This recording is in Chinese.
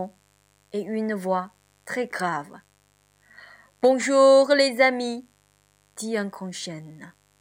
et une voix très grave. Bonjour les amis, dit un grand chêne.